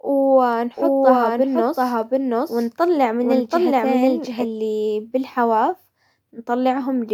نحطها بالنص ونطلع من الجهتين اللي بالحواف، نطلعهم